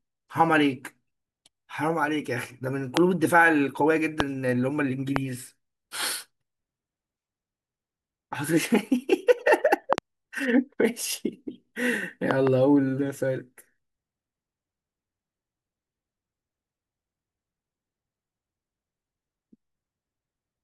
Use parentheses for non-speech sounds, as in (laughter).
حرام عليك حرام عليك يا اخي ده من قلوب الدفاع القويه جدا اللي هم الانجليز حاضر. (laughs) ماشي يلا قول سؤالك